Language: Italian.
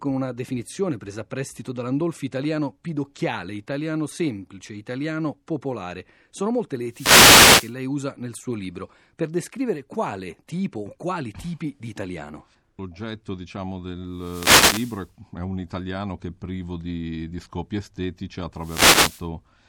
con una definizione presa a prestito dall'Andolfi italiano pidocchiale, italiano semplice, italiano popolare. Sono molte le etichette che lei usa nel suo libro per descrivere quale tipo o quali tipi di italiano. L'oggetto diciamo, del, del libro è un italiano che privo di, di scopi estetici ha attraversato